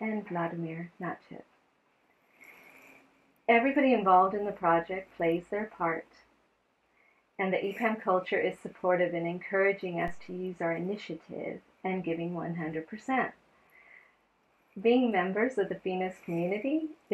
and Vladimir Nachit. Everybody involved in the project plays their part, and the EPAM culture is supportive in encouraging us to use our initiative and giving 100%. Being members of the Finos community